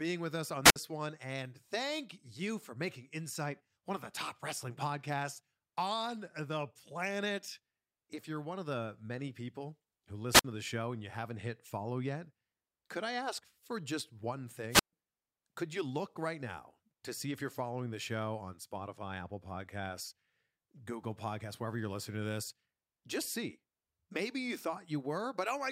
being with us on this one, and thank you for making Insight one of the top wrestling podcasts on the planet. If you're one of the many people who listen to the show and you haven't hit follow yet, could I ask for just one thing? Could you look right now? to see if you're following the show on Spotify, Apple Podcasts, Google Podcasts, wherever you're listening to this. Just see. Maybe you thought you were, but oh my